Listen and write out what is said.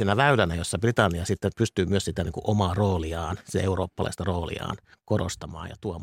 siinä väylänä, jossa Britannia sitten pystyy myös sitä niin kuin omaa rooliaan, se eurooppalaista rooliaan korostamaan ja tuomaan,